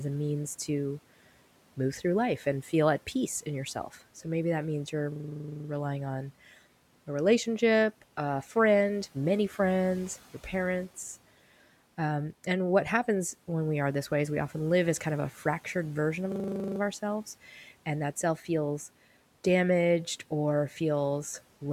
a means to move through life and feel at peace in yourself. So maybe that means you're relying on a relationship, a friend, many friends, your parents. Um, and what happens when we are this way is we often live as kind of a fractured version of ourselves, and that self feels damaged or feels